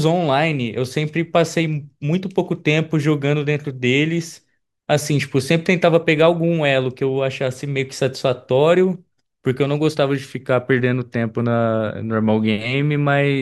online, eu sempre passei muito pouco tempo jogando dentro deles. Assim, tipo, sempre tentava pegar algum elo que eu achasse meio que satisfatório, porque eu não gostava de ficar perdendo tempo na normal game, mas